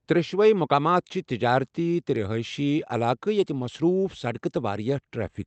ترٛشوٕے مقامات چھِ تجٲرتی تہٕ رہٲئشی علاقہٕ یتیٚہِ مصروٗف سڑکہٕ تہٕ واریٛاہ ٹریفک